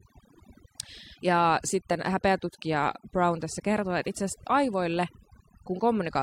Ja sitten häpeätutkija Brown tässä kertoo, että itse asiassa aivoille, kun kommunikaatio